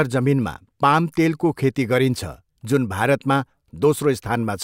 जमिनमा पाम तेलको खेती गरिन्छ, जुन भारतमा दोस्रो स्थानमा